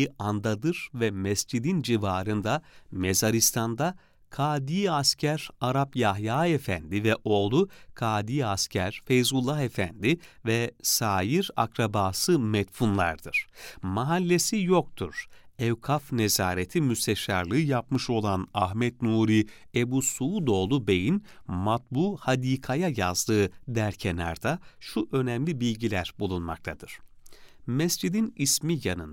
andadır ve mescidin civarında, mezaristanda Kadi Asker Arap Yahya Efendi ve oğlu Kadi Asker Feyzullah Efendi ve sair akrabası metfunlardır. Mahallesi yoktur. Evkaf Nezareti Müsteşarlığı yapmış olan Ahmet Nuri Ebu Suudoğlu Bey'in Matbu Hadika'ya yazdığı derkenarda şu önemli bilgiler bulunmaktadır. Mescidin ismi